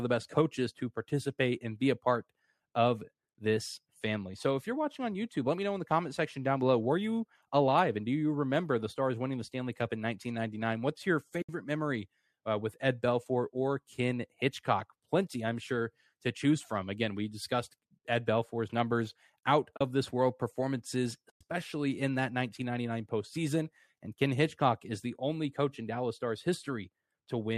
of the best coaches to participate and be a part of this family. So if you're watching on YouTube, let me know in the comment section down below. Were you alive and do you remember the Stars winning the Stanley Cup in 1999? What's your favorite memory uh, with Ed Belfour or Ken Hitchcock? Plenty, I'm sure, to choose from. Again, we discussed Ed Belfour's numbers out of this world performances, especially in that 1999 postseason. And Ken Hitchcock is the only coach in Dallas Stars history to